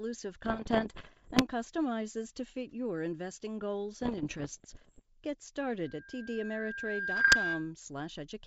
exclusive content and customizes to fit your investing goals and interests. Get started at tdameritrade.com/education.